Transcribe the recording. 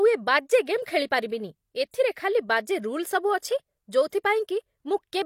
ଆଉ ଏ ବାଜେ ଗେମ୍ ଖେଳିପାରିବିନି । ଏଥିରେ ଖାଲି ବାଜେ ରୁଲ୍ ସବୁ ଅଛି, ଯୋଉଥିପାଇଁ କି ମୁଁ